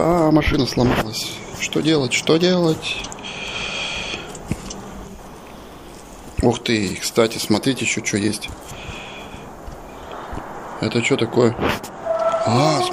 а, машина сломалась. Что делать, что делать? Ух ты, кстати, смотрите еще что есть. Это что такое? А,